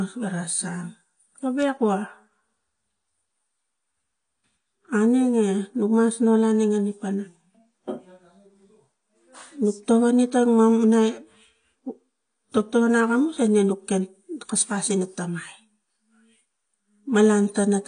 ngasaul gavek oh aneng eh nuk noli aunengi pana nuk togoni tang mani ana togtogon akamus eh neva nuk kaskas lava ina tamai malang tana